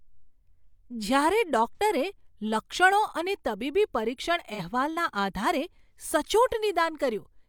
જ્યારે ડૉક્ટરે લક્ષણો અને તબીબી પરીક્ષણ અહેવાલના આધારે સચોટ નિદાન કર્યું